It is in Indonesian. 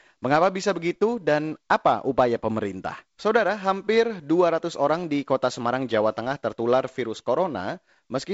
Mengapa bisa begitu dan apa upaya pemerintah? Saudara, hampir 200 orang di kota Semarang, Jawa Tengah tertular virus corona meski